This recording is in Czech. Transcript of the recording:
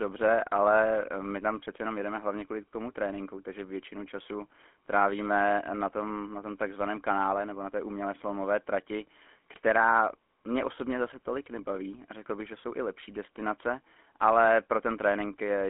dobře, ale eh, my tam přece jenom jedeme hlavně kvůli tomu tréninku, takže většinu času trávíme na tom, na tom takzvaném kanále nebo na té umělé slomové trati, která mě osobně zase tolik nebaví a řekl bych, že jsou i lepší destinace, ale pro ten trénink je,